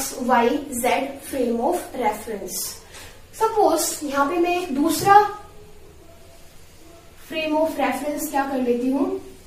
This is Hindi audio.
x Y Z frame of reference suppose यहाँ पे मैं दूसरा फ्रेम ऑफ रेफरेंस क्या कर लेती हूँ